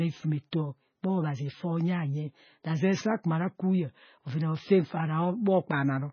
aifumeto bha roso obhazio foo nyanye, razee saa ku ma ra ka huyeng bhoven aatem faa ra bho kpaana nọ